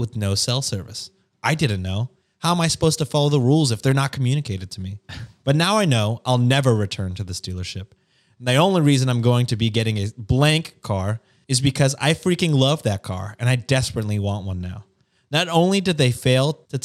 with no cell service. I didn't know. How am I supposed to follow the rules if they're not communicated to me? But now I know I'll never return to this dealership. And the only reason I'm going to be getting a blank car is because I freaking love that car and I desperately want one now. Not only did they fail to